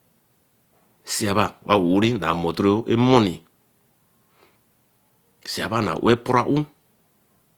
seaba wa worri etoro emoni seaba eh poran-ou